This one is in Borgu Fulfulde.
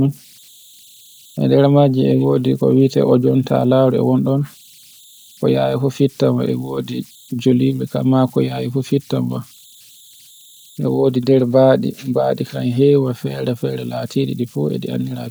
E nder majji e wodi ko wi'ete ojontalare on ɗon ko yawi fittan e wodi juliru fu kanma ko yawi fu fittanwa. E wodi nde baɗi, baɗi kan hewu fere-fere latiɗi fu e anndira